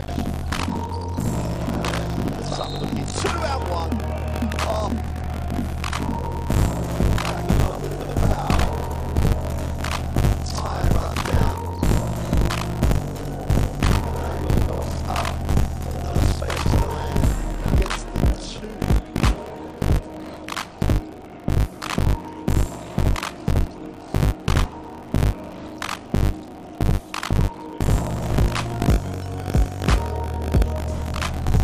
possession. And there's the tough looking two out one. Oh. with the foul. Time runs down. The land gets the two.